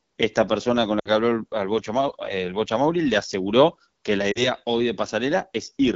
esta persona con que habló el Bocha, el Mauri le aseguró que la idea hoy de pasarela es ir